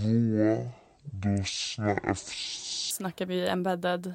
då sna äh, snackar vi embedded